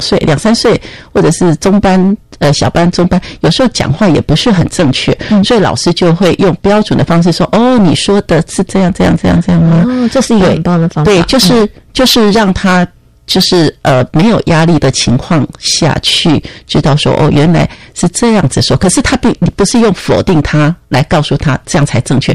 岁两三岁，或者是中班呃小班中班，有时候讲话也不是很正确，所以老师就会用标准的方式说：“哦，你说的是这样这样这样这样吗？”哦，这是一个很棒的方法，对，就是就是让他就是呃没有压力的情况下去知道说哦原来是这样子说，可是他并不是用否定他来告诉他这样才正确，